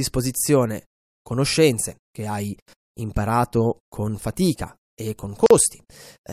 disposizione conoscenze che hai imparato con fatica e con costi